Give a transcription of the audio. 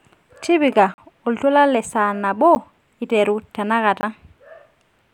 tipika oltuala le saa nabo iteru tenakata